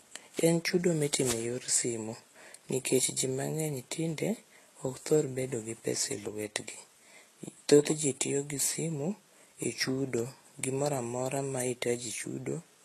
En chudo mitimo eyor simu nikech ji mang'eny tinde ok thor bedo gi pesa e lwetgi. Thothji tiyo gi simu echudo, gimoro amora ma hitaji chudo,